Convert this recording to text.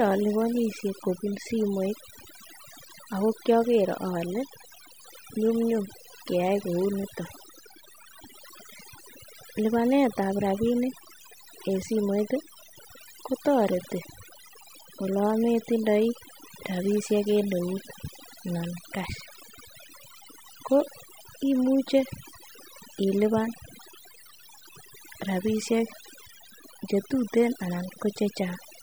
kirolibonishe kobun simoit ago kyogeer ole nyumnyum keyai kouu nito, libaneet ab rabinik en simoit iih kotoreti olon metindoii rabishek en euut anan cash, ko imuche ilibaan rabishek chetuten anan ko chechang